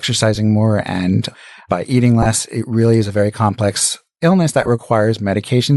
exercising more and by eating less. It really is a very complex illness that requires medications